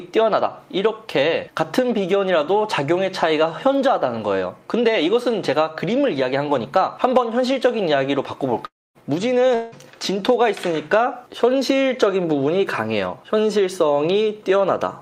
뛰어나다 이렇게 같은 비견이라도 작용의 차이가 현저하다는 거예요 근데 이것은 제가 그림을 이야기한 거니까 한번 현실적인 이야기로 바꿔볼까요? 무지는 진토가 있으니까 현실적인 부분이 강해요 현실성이 뛰어나다